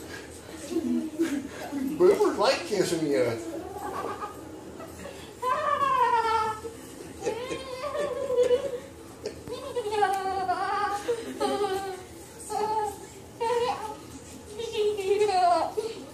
Boomer's like kissing you.